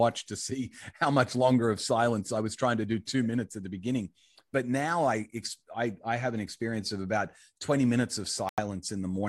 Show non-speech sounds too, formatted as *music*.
watch to see *laughs* how much longer of silence I was trying to do two minutes at the beginning. But now I, I, I have an experience of about 20 minutes of silence in the morning